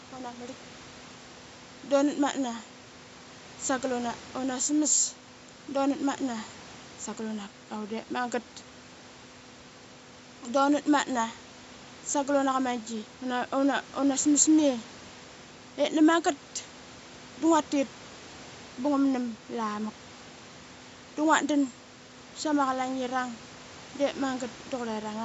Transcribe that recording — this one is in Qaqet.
una mritik. dunatmatna sagal una smas. dunat matna sagal una kakau dep magat dunat matna sagal una as mas mai ip nani magat da nani nguatit ngum nam lamak manama kenaqi da nguat dan sama qalainirang de qurlirang.